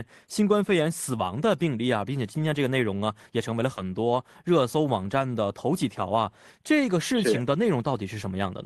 新冠肺炎死亡的病例啊，并且今天这个内容啊也成为了很多热搜网站的头几条啊。这个事情的内容到底是什么样的